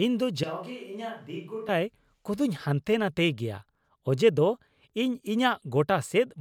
ᱤᱧ ᱫᱚ ᱡᱟᱣᱜᱮ ᱤᱧᱟᱹᱜ ᱫᱤᱠ ᱜᱚᱴᱟᱭ ᱠᱚᱫᱩᱧ ᱦᱟᱱᱛᱮᱼᱱᱟᱛᱮᱭ ᱜᱮᱭᱟ ᱚᱡᱮᱫᱚ ᱤᱧ ᱤᱧᱟᱹᱜ ᱜᱚᱴᱟ ᱥᱮᱫ